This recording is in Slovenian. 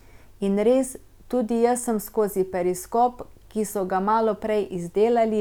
In res, tudi jaz sem skozi periskop, ki so ga malo prej izdelali,